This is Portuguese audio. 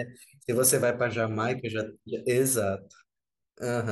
Se você vai para Jamaica, já... já- Exato. Aham.